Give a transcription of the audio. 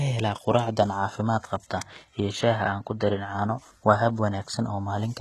helaa quraacdan caafimaad qabta iyo shaaha aan ku darin caano. Waa hab wanaagsan oo maalin